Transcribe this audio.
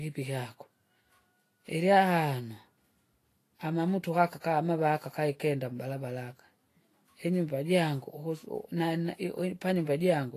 ako. Ilyahano, amamutu ghaka kamavaka kaikenda mubarabara aka inyumba jangu uvusu- u- nana i- ui- panyumba jangu